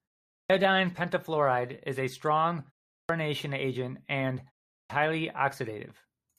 Iodine pentafluoride is a strong fluorination agent and highly oxidative.